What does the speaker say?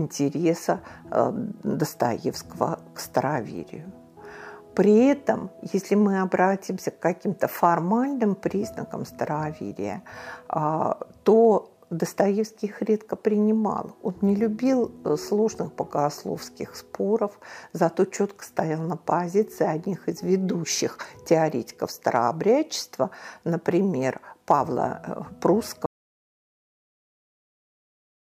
интереса э, Достоевского к староверию. При этом, если мы обратимся к каким-то формальным признакам староверия, а, то Достоевский их редко принимал. Он не любил э, сложных богословских споров, зато четко стоял на позиции одних из ведущих теоретиков старообрядчества, например, Павла э, Прусского